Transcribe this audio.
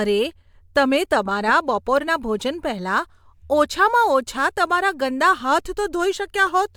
અરે, તમે તમારા બપોરના ભોજન પહેલાં ઓછામાં ઓછા તમારા ગંદા હાથ તો ધોઈ શક્યા હોત.